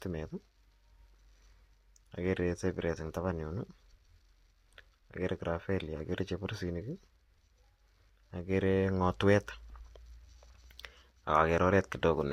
stimet, akere Cyprus eng' tapan yun i,akere Gravelia, akere ng'otwet ak akere kidogo